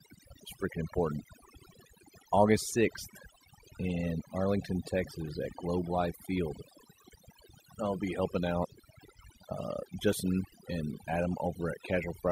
it's freaking important. August 6th in Arlington, Texas at Globe Life Field. I'll be helping out uh, Justin and Adam over at Casual